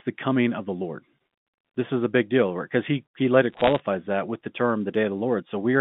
the coming of the Lord? this is a big deal because he he later qualifies that with the term the day of the lord so we are